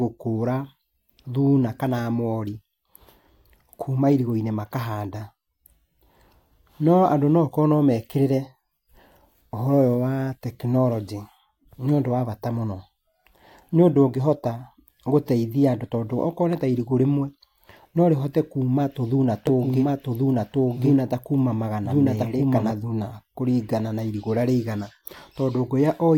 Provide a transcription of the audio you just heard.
gũkũra thuna kana mori kuma irigũ-inĩ makahanda, no andũ no okorwo no mekĩrĩre ũhoro ũyũ wa tekinoronjĩ, nĩũndũ wa bata mũno, nĩũndũ ũngĩhota gũteithia andũ tondũ akorwo nĩta irigũ rĩmwe, no rĩhote kuma tũthuna tũngĩ, thuna ta kuma magana merĩ kana thuna kũringana na irigũ ũrĩa rĩigana, tondũ ũngĩoya o